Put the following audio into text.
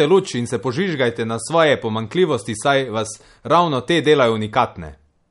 luč in se požvižgajte na svoje pomanjkljivosti, saj vas ravno te delajo unikatne!